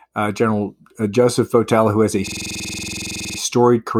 uh, General uh, Joseph Votel, who has a storied